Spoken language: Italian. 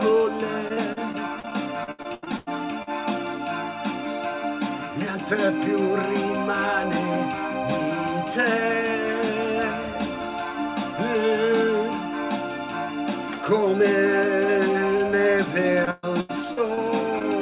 niente più rimane di te come neve al sole